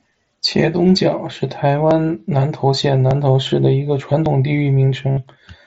茄苳脚，是台湾南投县南投市的一个传统地域名称